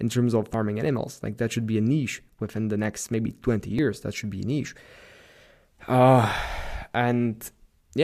in terms of farming animals. Like that should be a niche within the next maybe 20 years. That should be a niche. Uh, and